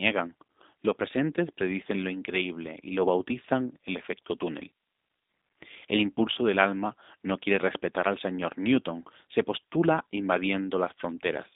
niegan. Los presentes predicen lo increíble y lo bautizan el efecto túnel. El impulso del alma no quiere respetar al señor Newton, se postula invadiendo las fronteras.